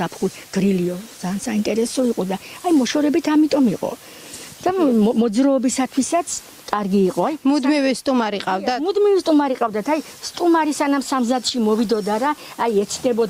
ზაფხულ გრილიო, ძალიან საინტერესო იყო და აი მოშორებით ამიტომ იყო. და მოძრაობისათვისაც კარგი იყო. მუდმივი სტუმარი ყავდათ? მუდმივი სტუმარი ყავდათ. აი სტუმარი სანამ სამზადში მოვიდოდა რა, აი ეცდებოდნენ